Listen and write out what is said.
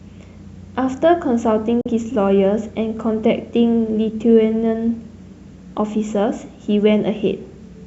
after consulting his lawyer and contacting Lithuanian officials he went ahead